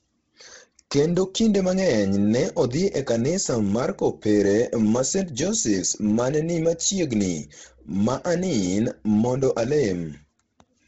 kendo kinde mang’eny ne odhi e Kanisa mar Kopere ma St Joseph’s ma ne ni machiegni, ma Anin, mondo alem.